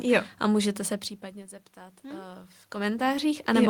jo. a můžete se případně zeptat hmm? uh, v komentářích, anebo